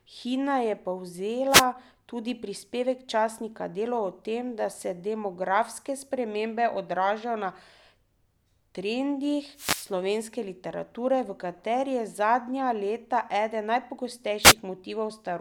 Hina je povzela tudi prispevek časnika Delo o tem, da se demografske spremembe odražajo na trendih slovenske literature, v kateri je zadnja leta eden najpogostejših motivov